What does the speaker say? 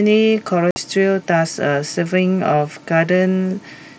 many calories does a serving of Garden